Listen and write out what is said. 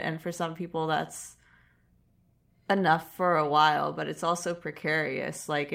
and for some people that's enough for a while but it's also precarious like